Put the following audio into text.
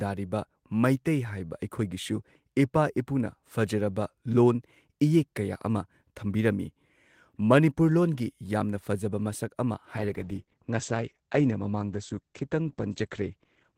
ꯈꯨꯟꯗꯥꯔꯤꯕ ꯃꯩꯇꯩ ꯍꯥꯏꯕ ꯑꯩꯈꯣꯏꯒꯤꯁꯨ ꯏꯄꯥ ꯏꯄꯨꯅ ꯐꯖꯔꯕ ꯂꯣꯟ ꯏꯌꯦꯛ ꯀꯌꯥ ꯑꯃ ꯊꯝꯕꯤꯔꯝꯃꯤ꯫ ꯃꯅꯤꯄꯨꯔ ꯂꯣꯟꯒꯤ ꯌꯥꯝꯅ ꯐꯖꯕ ꯃꯁꯛ ꯑꯃ ꯍꯥꯏꯔꯒꯗꯤ ꯉꯁꯥꯏ ꯑꯩꯅ ꯃꯃꯥꯡꯗꯁꯨ ꯈꯤꯇꯪ ꯄꯟꯖꯈ꯭ꯔꯦ